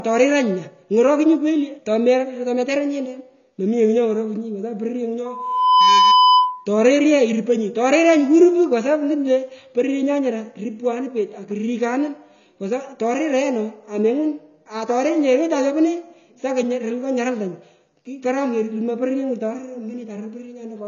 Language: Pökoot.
nyu nya ngorokunyi kweli tomoteranyi nyite mominye kugh nyongoro kunyi kwa sapu pororyenyu nyongorokunyi itorir ye iruponyi toriranyi kurupu kwa sapu ngut lo pororyenyan nyura rupkwanu pet akurikanu kwa sapu toriran ye no amengun atorir owetan nyopo ne se koy irupanyi nyaruitongu nyokaram kelumoi poror torir ilenyi ompone karir pororyenyan